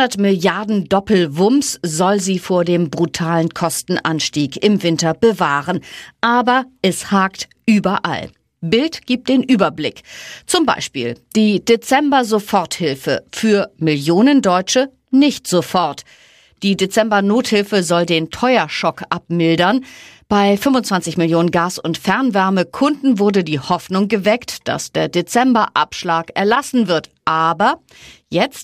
Milliarden Doppelwumms soll sie vor dem brutalen Kostenanstieg im Winter bewahren. Aber es hakt überall. Bild gibt den Überblick. Zum Beispiel die Dezember-Soforthilfe für Millionen Deutsche nicht sofort. Die Dezember-Nothilfe soll den Teuerschock abmildern. Bei 25 Millionen Gas- und Fernwärmekunden wurde die Hoffnung geweckt, dass der Dezemberabschlag erlassen wird. Aber jetzt,